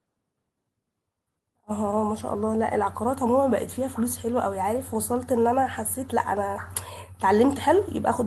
اه ما شاء الله لا العقارات عموما بقت فيها فلوس حلوة اوي عارف وصلت ان انا حسيت لا انا اتعلمت حلو يبقى اخد